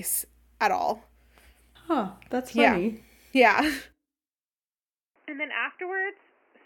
race at all. Huh, that's funny. Yeah. yeah. And then afterwards,